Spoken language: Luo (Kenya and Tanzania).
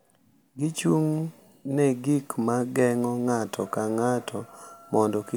Gichung’ ne gik ma geng’o ng’ato ka ng’ato mondo